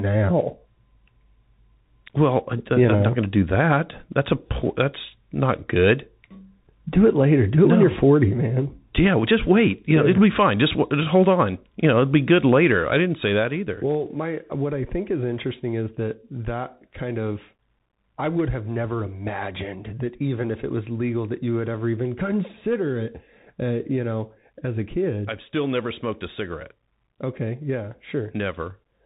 now. Well, I, am not going to do that. That's a poor, that's not good. Do it later. Do it no. when you're 40, man yeah, well, just wait. You know, it'll be fine. Just just hold on. You know, it'll be good later. I didn't say that either. Well, my what I think is interesting is that that kind of I would have never imagined that even if it was legal that you would ever even consider it. Uh, you know, as a kid, I've still never smoked a cigarette. Okay, yeah, sure, never.